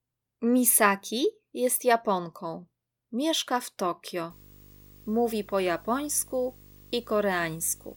Misaki jest Japonką. Mieszka w Tokio. Mówi po japońsku i koreańsku.